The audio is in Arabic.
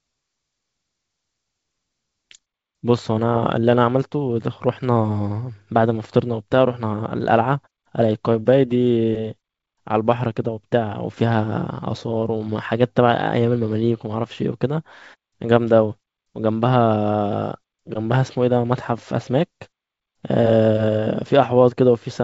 بص هو انا اللي انا عملته ده رحنا بعد ما فطرنا وبتاع رحنا القلعه قلعه قايتباي دي على البحر كده وبتاع وفيها اثار وحاجات تبع ايام المماليك وما اعرفش ايه وكده جامده قوي وجنبها جنبها اسمه ايه ده متحف اسماك آه، في احواض كده وفي